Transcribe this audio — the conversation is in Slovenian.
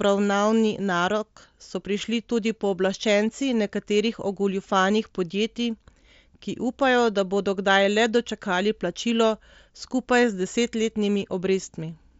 predobravnavni narok so prišli tudi pooblaščenci nekaterih ogoljufanih podjetij, ki upajo, da bodo kdaj le dočakali plačilo, skupaj z desetletnimi obrestmi.